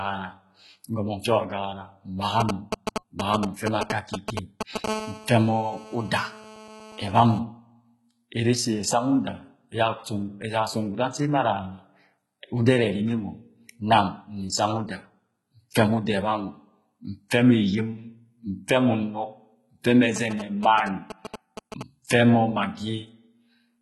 agagara ngọmọ nfiọk agagara nbaga mọ nbaga mọ nfẹ mọ akaki igeu, nfẹ mọ uda ẹba mọ eresi ẹsang uda ẹyak asọm, ẹyak asọm gwud asi emo ara uda ẹrẹ ẹrimi ẹmo nam nni nsang uda nfẹ mo uda ẹba mọ nfẹ moeyim, ntẹ mọ unuk, nfẹ mọ ẹzẹn ẹmann, nfẹ mọ magi,